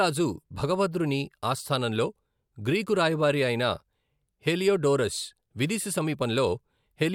రాజు భగభద్రుని ఆస్థానంలో గ్రీకు రాయబారి అయిన హెలియోడోరస్ విదిశ సమీపంలో